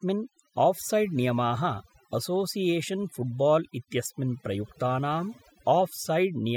आऴ्सैड्नियमाः association football इत्यस्मिन् प्रयुक्तानाम् offside